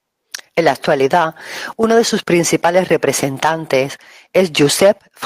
En la actualidad uno de sus principales representantes es Josep